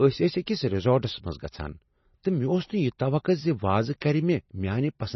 أسۍ ٲسۍ أکس ریزورٹس منٛز گژھان تہٕ مےٚ ٲس نہٕ یہ توقع ز وازٕ كرِ مےٚ میٲنہِ